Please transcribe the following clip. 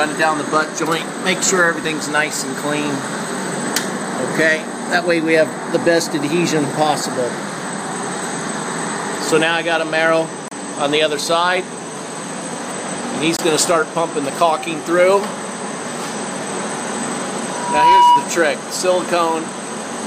run it down the butt joint, make sure everything's nice and clean. Okay, that way we have the best adhesion possible. So now I got a marrow on the other side, and he's going to start pumping the caulking through. Now here's the trick, silicone,